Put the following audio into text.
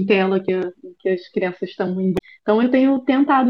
em tela que, a- que as crianças estão Então, eu tenho tentado